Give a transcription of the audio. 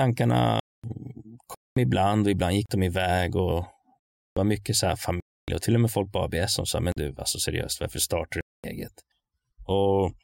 tankarna kom ibland och ibland gick de iväg och var mycket så här familj och till och med folk på ABS som sa, men du, alltså seriöst, varför startar du eget? Och